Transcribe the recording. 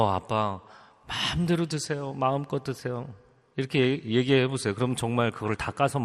아빠, 마음대로 드세요. 마음껏 드세요. 이렇게 얘기해 보세요. 그럼 정말 그걸 다 까서